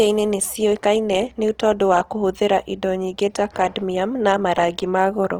iria-inĩ nĩ ciĩkaine nĩ ũndũ wa kũhũthĩra indo nyingĩ ta cadmium na marangi ma goro.